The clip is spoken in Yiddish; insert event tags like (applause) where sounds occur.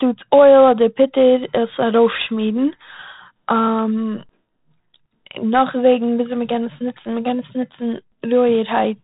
אויל אדער פוטער עס ארויפשמירן, (hesitation) און נאך וועגן ווי אזוי מ'קען עס נוצן, מ'קען עס נוצן רויערהייט